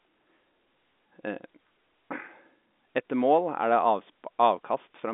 Etter mål er det avsp avkast fra